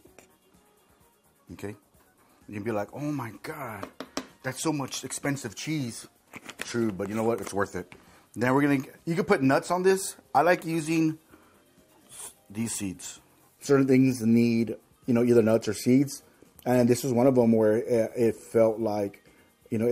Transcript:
Okay? You'd be like, oh my God, that's so much expensive cheese. True, but you know what? It's worth it. Then we're gonna, you can put nuts on this. I like using these seeds. Certain things need, you know, either nuts or seeds. And this was one of them where it, it felt like, you know,